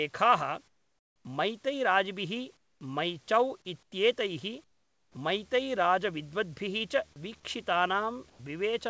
मैतैराजभिः, मैचौ इत्येतैः मैतैराजविद्वद्भिः च वीक्षितानां विवेचनानाम्